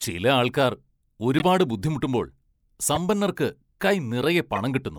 ചില ആൾക്കാർ ഒരുപാട് ബുദ്ധിമുട്ടുമ്പോൾ സമ്പന്നർക്ക് കൈ നിറയെ പണം കിട്ടുന്നു.